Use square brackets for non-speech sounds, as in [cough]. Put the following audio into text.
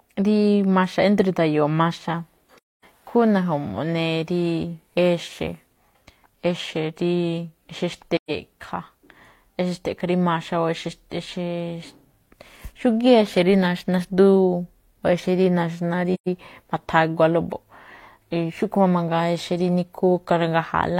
Dí maxa nda̱yo̱o̱ rí maxa, [noise] ikhúúnꞌ na̱ju̱mu̱ [hesitation] dí exe̱, exe̱ dí exe̱ xte̱ꞌkha̱, exe̱ xte̱ꞌkha rí maxa o [hesitation] exe̱, [hesitation] xúgíí exe̱ rí naxná xndúu, exe̱ rí naxná rí ma̱thagualóꞌ mbo̱ꞌ, xúꞌkhue̱n máꞌ mangaa, exe̱ rí níkhú i̱ka̱ ragaja̱a̱